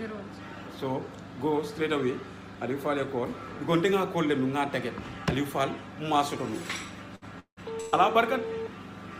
so go straight away Aliou Fall e kol gonte nga kol le nga taget Aliou Fall ma sotono ala barkat